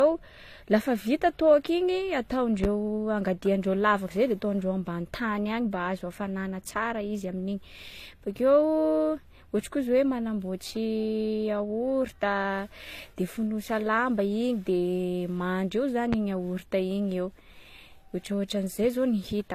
zao, laha vita toaky igny, ataondreo- angadiandreo lavaky zay de ataondreo ambany tany any mba hahazo hafanana tsara izy amin’iny. Bakeo ohatry koa zao hoe manamboatry yaourt a, de fonosa lamba iny de mandry eo zany igny yaourt igny eo. Ohatraohatran’zay zao ny hitako.